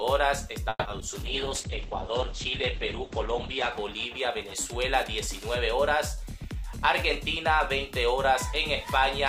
horas, Estados Unidos, Ecuador, Chile, Perú, Colombia, Bolivia, Venezuela 19 horas, Argentina 20 horas, en España